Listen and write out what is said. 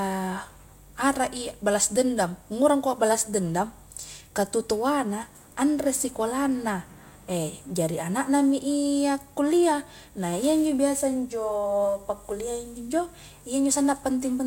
Kah arai balas dendam, ngura ngkua balas dendam kah tu toana anre sikolanna eh, jari ana na mi i akkuliah, nah iyanjo biasa njo pakkuliah injo njo iyanjo sanna penting-pentingna